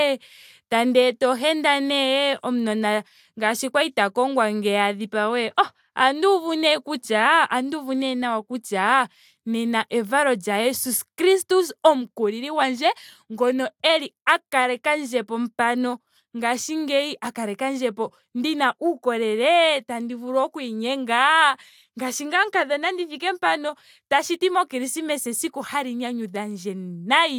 tandi eta ohenda nee. omunona ngaashi kwali ta kongwa ngeya a dhipagwe. oh ohandi uvu nee kutya ohandi uvu nee nawa kutya nena evalo lya jesus kristus omukulili gwandje ngono eli a kalekandje po mpano ngaashingeyi. a kaleka ndjepo ndina uukolele. tandi vulu okwiinyenga. ngaashi ngaa omukadhona ndi thike mpano. tashiti mo krismesa esiku hali nyanyudha ndje nayi.